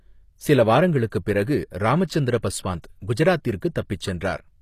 சில வாரங்களுக்குப் பிறகு, ராமச்சந்திர பஸ்வாந்த் குஜராத்திற்கு தப்பிச் சென்றார்.